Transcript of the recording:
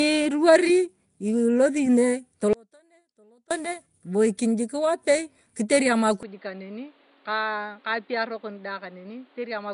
ng'iiruwari ilosine, toloto, ne kiboiki jik wape kitieremu akuj kaneni kaa aoiaro kon dai kaneni. kiteriemu